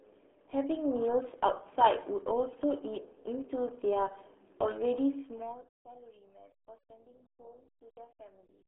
having meals outside would also eat into their already small salary meant for sending home to their families